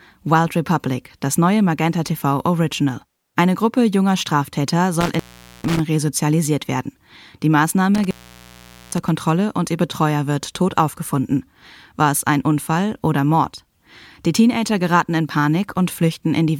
Wild Republic, das neue Magenta TV Original. Eine Gruppe junger Straftäter soll resozialisiert werden. Die Maßnahme Kontrolle und ihr Betreuer wird tot aufgefunden. War es ein Unfall oder Mord? Die Teenager geraten in Panik und flüchten in die